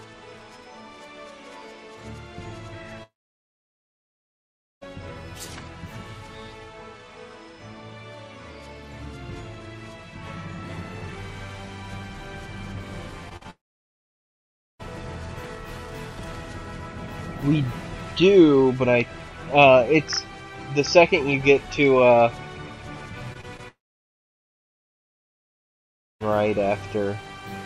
We do, but I, uh, it's the second you get to, uh, right after?